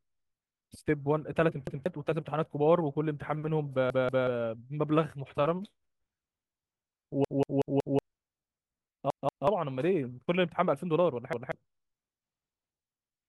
ستيب 1 ثلاث امتحانات وثلاث امتحانات كبار وكل امتحان منهم ب... ب... بمبلغ محترم و اه طبعا امال ايه كل امتحان ب 2000 دولار ولا حاجه